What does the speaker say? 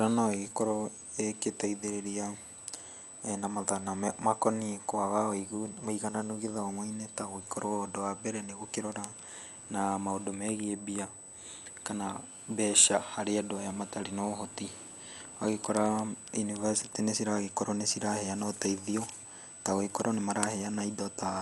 no ĩgĩkorwo ĩgĩteithĩrĩria na mathĩna makoniĩ kwaga ũigananu gĩthomo-inĩ ta gũkorwo ũndũ wa mbere nĩ gũkĩrora na maũndũ megiĩ mbia kana mbeca harĩ andũ aya matarĩ no ũhoti. Ũgagĩkora yunibacĩtĩ nĩ ciragĩkorwo nĩ ciraheana ũteithio ta gũgĩkorwo nĩ maraheana indo ta